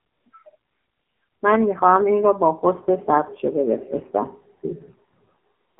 من می خواهم این را با پست ثبت شده بفرستم.